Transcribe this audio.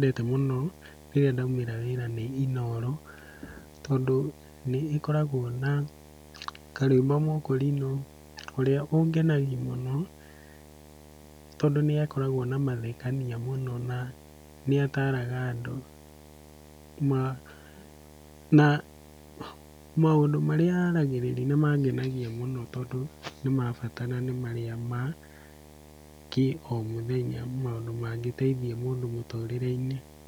nyendete mũno rĩrĩa ndaumĩra wĩra nĩ Inooro, tondũ nĩĩkoragwo na Karwĩmbo Mũkũrinũ, ũrĩa ũngenagia mũno tondũ nĩakoragwo na mathekania mũno na nĩataaraga andũ, na maũndũ marĩa aragĩrĩria nĩmangenagia mũno tondũ nĩ ma bata na nĩ marĩa ma kĩomũthenya maũndũ mangĩteithia mũndũ mũtũrĩre-inĩ.